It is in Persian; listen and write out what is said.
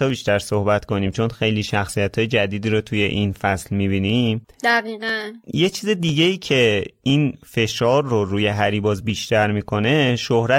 ها بیشتر صحبت کنیم چون خیلی شخصیت های جدیدی رو توی این فصل میبینیم دقیقا یه چیز دیگه ای که این فشار رو روی هری باز بیشتر میکنه شهرت